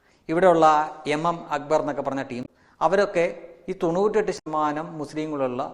ഇവിടെയുള്ള M M Akbar എന്നൊക്കെ പറഞ്ഞ ടീംസുണ്ട് അവരൊക്കെ ഈ തൊണ്ണൂറ്റെട്ട് ശതമാനം മുസ്ലിങ്ങളുള്ള